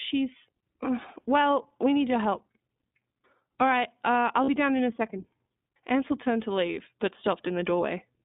She's. Uh, well, we need your help. All right, uh, I'll be down in a second. Ansel turned to leave, but stopped in the doorway.